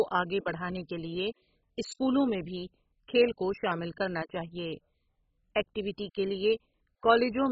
آگے بڑھانے کے لیے اسکولوں میں بھی کھیل کو شامل کرنا چاہیے ایکٹیویٹی كے لیے كالجوں